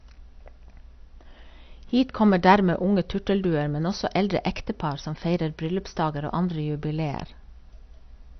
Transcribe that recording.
Hit kommer dermed unge turtelduer, men også eldre ektepar som feirer bryllupsdager og andre jubileer.